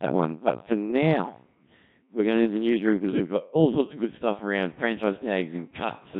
that one. But for now, we're going into the newsroom because we've got all sorts of good stuff around franchise tags and cuts